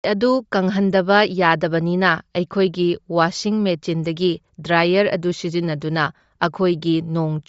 ꯑꯗꯨ ꯀꯪꯍꯟꯗꯕ ꯌꯥꯗꯕꯅꯤꯅ ꯑꯩꯈꯣꯏꯒꯤ ꯋꯥꯁꯤꯡ ꯃꯦꯆꯤꯟꯗꯒꯤ ꯗ꯭ꯔꯥꯏꯌꯔ ꯑꯗꯨ ꯁꯤꯖꯤꯟꯅꯗꯨꯅ ꯑꯈꯣꯏꯒꯤ ꯅꯣꯡ